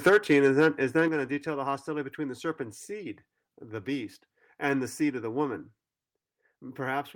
13 is then, is then going to detail the hostility between the serpent's seed, the beast, and the seed of the woman. Perhaps